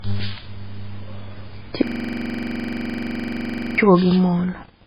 Chik chwo gi mon,